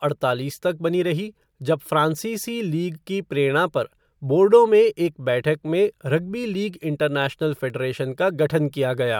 अड़तालीस तक बनी रही जब फ़्रांसीसी लीग की प्रेरणा पर बोर्डो में एक बैठक में रग्बी लीग इंटरनेशनल फ़ेडरेशन का गठन किया गया।